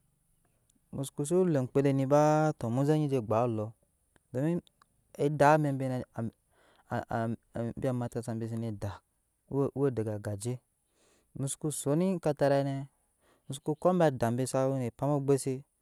mukosi le omŋkpede ni ba muze nyi ze gbaa dɔɔ domi edaa bebe nɛ ebi amatasa bi sene dak we we dege agaje musuko zon ekataraine musake ke abe adaa be sa we ne kpam egbuse